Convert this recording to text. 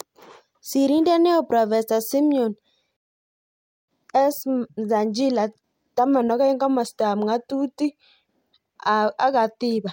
Sirindeet neoo Prof Simon S.Msanjila 12 Komostap ng'atutil ak Katibq